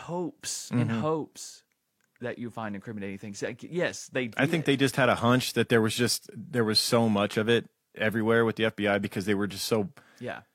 hopes, mm-hmm. in hopes that you find incriminating things. Yes, they. Did. I think they just had a hunch that there was just there was so much of it everywhere with the FBI because they were just so yeah